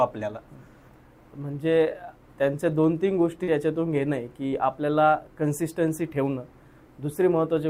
आपल्याला म्हणजे त्यांच्या दोन तीन गोष्टी याच्यातून घेणं आहे की आपल्याला कन्सिस्टन्सी ठेवणं दुसरी महत्त्वाची